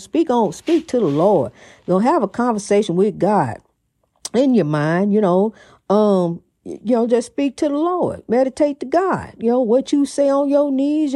speak on, speak to the Lord. You know, have a conversation with God in your mind, you know, um, you know, just speak to the Lord, meditate to God. You know, what you say on your knees,